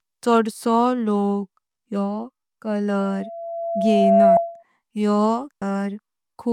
चाडसो लोक यो रंग घेतान। यो रंग